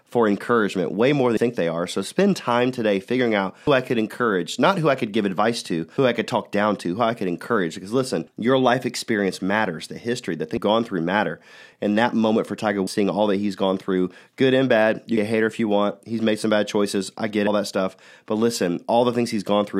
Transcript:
for encouragement, way more than think they are. So spend time today figuring out who I could encourage, not who I could give advice to, who I could talk down to, who I could encourage. Because listen, your life experience matters, the history, the things gone through matter. And that moment for Tiger seeing all that he's gone through, good and bad, you be a hater if you want. He's made some bad choices. I get all that stuff. But listen, all the things he's gone through